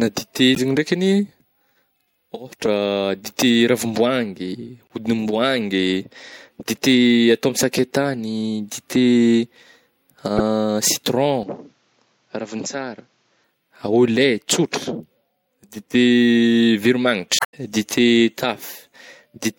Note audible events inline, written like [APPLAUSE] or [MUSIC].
dite zegny ndraikagny ôhatra dite ravim-boahangy, hodim-boahangy, dite atao amin'ny sakay tagny, dite [HESITATION] citron, ravigntsara, au lait, tsotra, dite veromagnitra, dite taf, dite